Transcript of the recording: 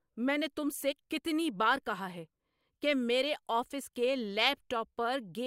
میں نے تم سے کتنی بار کہا ہے کہ میرے آفس کے لیپ ٹاپ پر